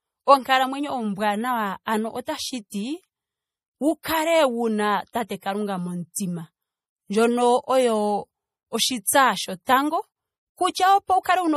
onkalamwenyo ombwaanawa ano otashiti wu kale una tate kalunga momutima. Ndjonooyo oshitsa shotango kutya opo u kale una